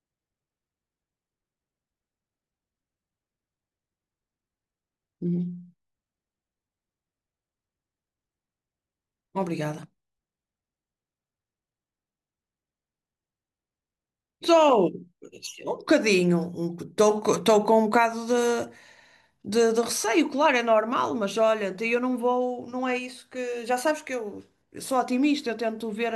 Uhum. Obrigada. Estou um bocadinho, um, estou com um bocado de, de, de receio, claro, é normal, mas olha, eu não vou, não é isso que. Já sabes que eu, eu sou otimista, eu tento ver